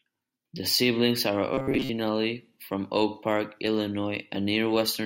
The siblings are originally from Oak Park, Illinois, a near-western